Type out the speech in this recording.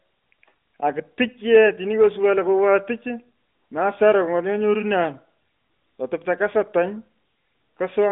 ak tich yee otini kesuwan lo kuwan tich. mi hasara angat nyo nyorunan. atop to kasaa tany. kasoo